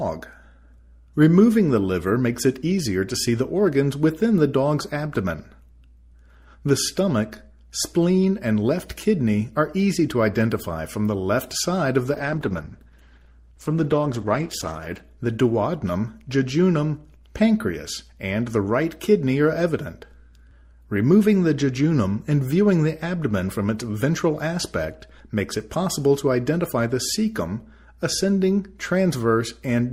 dog. Removing the liver makes it easier to see the organs within the dog's abdomen. The stomach, spleen, and left kidney are easy to identify from the left side of the abdomen. From the dog's right side, the duodenum, jejunum, pancreas, and the right kidney are evident. Removing the jejunum and viewing the abdomen from its ventral aspect makes it possible to identify the cecum, ascending, transverse, and